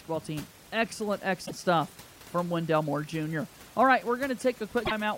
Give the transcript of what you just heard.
team. Excellent, excellent stuff from Wendell Moore Jr. All right, we're going to take a quick timeout.